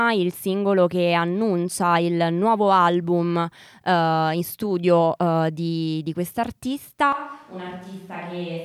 il singolo che annuncia il nuovo album uh, in studio uh, di, di quest'artista, un artista che sta